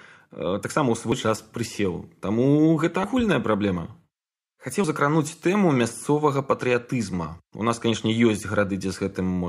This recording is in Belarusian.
э, таксама ў свой час прысеў таму гэта агульная праблема хацеў закрануць тэму мясцовага патрыятызма у нас канешне ёсць грады дзе з гэтым можа